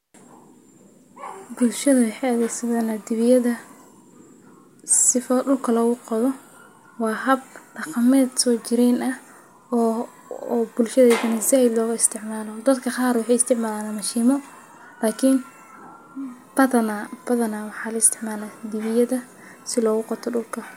Bulshaada waxee adhegsadaan diwitada waa habdaqameed hada said lo istimalo badana dadka waxee isticmalan dibiyada si dulka logu qoto.